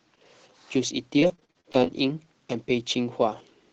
Jules Itier Dan Ying and Peh Chin Hua